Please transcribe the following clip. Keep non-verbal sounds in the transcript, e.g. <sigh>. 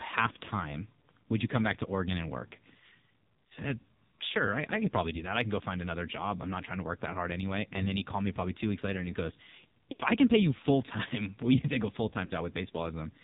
half time, would you come back to Oregon and work?" He said, "Sure, I, I could probably do that. I can go find another job. I'm not trying to work that hard anyway." And then he called me probably two weeks later and he goes, if I can pay you full time, <laughs> will you take a full time job with baseballism?